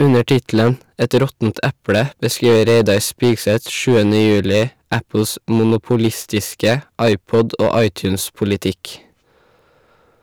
Under tittelen "Et råttent eple" beskriver Reidar Spigseth 7. juli Apples monopolistiske iPod- og iTunes-politikk.